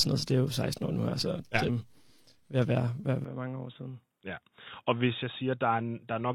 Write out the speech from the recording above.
sådan noget, så det er jo 16 år nu her, så ja. det, ligesom ved at være, være, være mange år siden. Ja, og hvis jeg siger, der er, der er nok